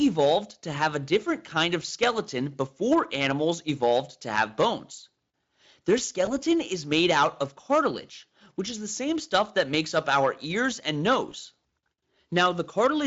evolved to have a different kind of skeleton before animals evolved to have bones. Their skeleton is made out of cartilage, which is the same stuff that makes up our ears and nose. Now, the cartilage